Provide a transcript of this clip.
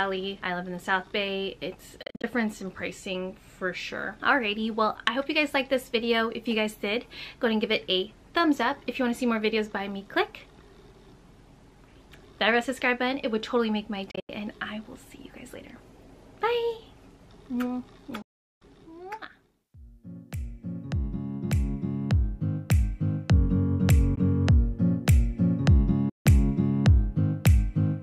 Valley. I live in the South Bay. It's a difference in pricing for sure. Alrighty, well, I hope you guys liked this video. If you guys did, go ahead and give it a thumbs up. If you want to see more videos by me, click that red subscribe button. It would totally make my day and I will see you guys later. Bye!